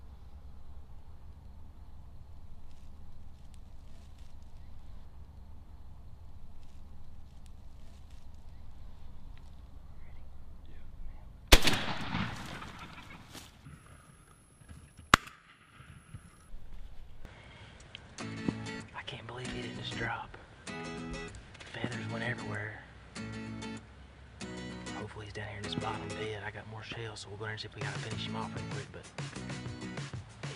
down here in this bottom bed. I got more shells, so we'll go there and see if we gotta finish him off real quick, but